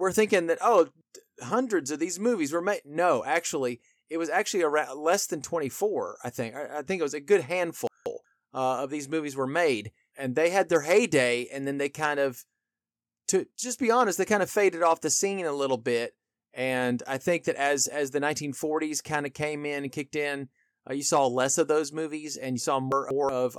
we're thinking that oh, hundreds of these movies were made. No, actually, it was actually around less than 24, I think. I, I think it was a good handful uh, of these movies were made, and they had their heyday, and then they kind of, to just be honest, they kind of faded off the scene a little bit. And I think that as as the 1940s kind of came in and kicked in, uh, you saw less of those movies, and you saw more of